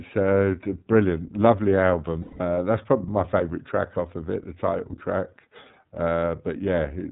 it's, a brilliant, lovely album. Uh, that's probably my favourite track off of it, the title track. but yeah, it's